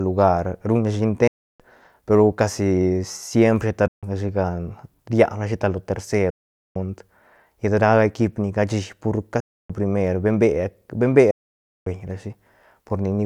lugar ruñrashi intent peru casi siempre sheta rashi gan rianrashi ta lo tercer segund llet ra equip ni cashi pur casi primer benbe- benbe beñ rashi por ni- ni